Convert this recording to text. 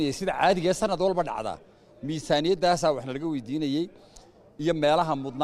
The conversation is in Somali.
sida caadigee sanad walba dhacda miisaaniyaddaasaa waxna laga weydiinayey iyo meelaha mudnaanta